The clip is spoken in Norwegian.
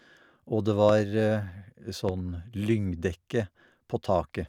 Og det var sånn lyngdekke på taket.